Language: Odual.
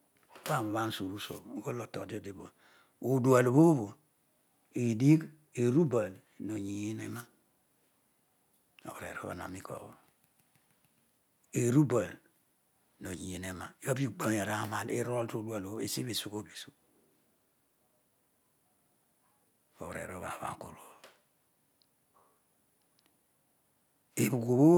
obho aani uban suo uru kuabho ughool otodi odibo odua obho bho edigh erubal noyin ena nobereer obho ema niin kuabho erubal noyim ena esibho esugho bobisugho nobereer obhobho aani ubhano kuabhe eblug obho